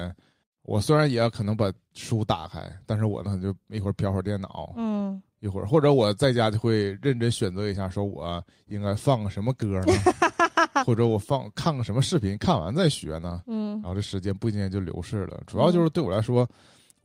我虽然也可能把书打开，但是我呢就一会儿瞟会儿电脑，嗯。一会儿，或者我在家就会认真选择一下，说我应该放个什么歌呢？或者我放看个什么视频，看完再学呢？嗯，然后这时间不意间就流逝了。主要就是对我来说，